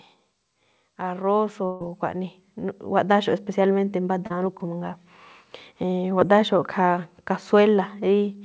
arroz o kuaꞌnii. Nuꞌ-guaꞌdááxo̱ꞌ especialmente mbá daan rúꞌkho̱ mangaa, e̱e̱n. Guaꞌdááxo̱ꞌ khaa cazuela, rí-